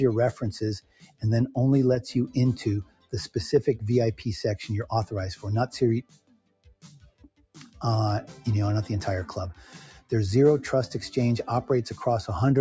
your references, and then only lets you into the specific VIP section you're authorized for, not Siri, uh, you know, not the entire club. Their zero trust exchange operates across